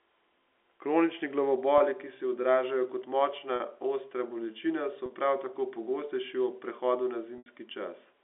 Kronični glavoboli, ki se odražajo kot močna, ostra bolečina, so prav tako pogostejši ob prehodu na zimski čas.